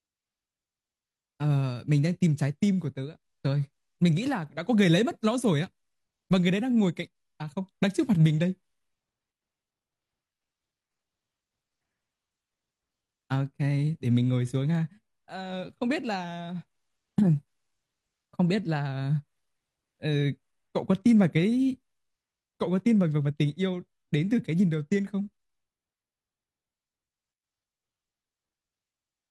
ờ, mình đang tìm trái tim của tớ. á. Trời, mình nghĩ là đã có người lấy mất nó rồi á. Và người đấy đang ngồi cạnh, à không, đang trước mặt mình đây. Ok, để mình ngồi xuống ha. Ờ, không biết là, không biết là, ờ, cậu có tin vào cái, cậu có tin vào việc mà tình yêu đến từ cái nhìn đầu tiên không?